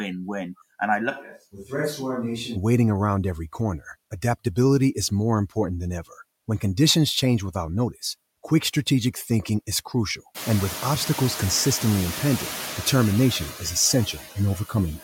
win, win. And I look at. With threats to our nation waiting around every corner, adaptability is more important than ever. When conditions change without notice, quick strategic thinking is crucial. And with obstacles consistently impending, determination is essential in overcoming